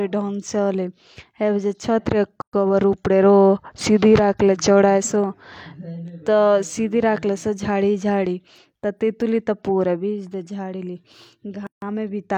रोली ईब जो छतरिया को काबर उपदी रो तो सीदी रोला तो तू तो पूरा भिजला। या